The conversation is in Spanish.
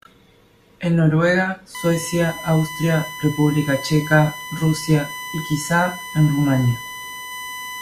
En Noruega, Suecia, Austria, República Checa, Rusia y quizá en Rumanía.